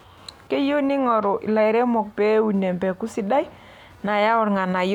Keyie neingorr lairemok pee eun emebeku sidai nayau ilng'anayio